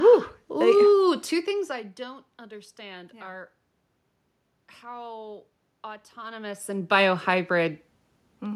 Ooh, Ooh two things I don't understand yeah. are how autonomous and biohybrid